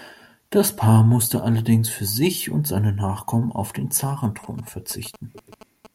Das Paar musste allerdings für sich und seine Nachkommen auf den Zarenthron verzichten.